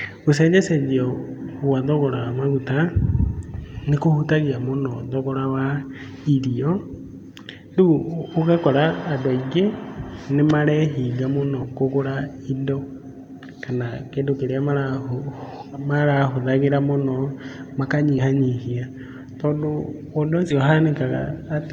Gũcenjacenjio kwa thogora wa maguta, nĩ kũhutagia mũno thogora wa irio, rĩu ũgakora andũ aingĩ, nĩ marehinga mũno kũgũra indo, kana kĩndũ kĩrĩa marahũthagĩra mũno makanyihanyihia, tondũ ũndũ ũcio ũhanĩkaga atĩa,